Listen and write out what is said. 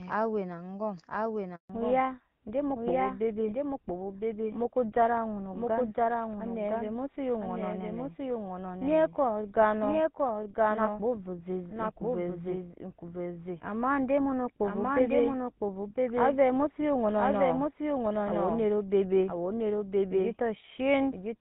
a we na angom muyu ko mu kpo ovɛ bebe mu ko jara ŋuno gan anet vɛ muso yo oŋono nɛnɛ nyɛkɔ gannɔ na kpaa zeze vɛ oze amma de muno kpo ovɛ bebet ovɛ muso yo ŋunɔ nɔ awe pnet bebet ejutɔ shin